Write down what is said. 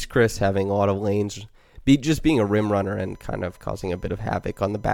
Chriss having a lot of lanes, be, just being a rim runner and kind of causing a bit of havoc on the back